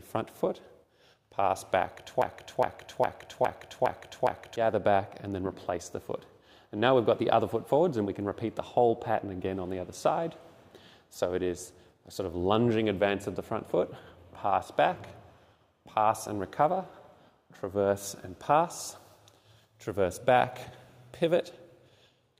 front foot. Pass back twice, Gather back and then replace the foot. And now we've got the other foot forwards and we can repeat the whole pattern again on the other side. So it is a sort of lunging advance of the front foot, pass back, pass and recover, traverse and pass, traverse back, pivot,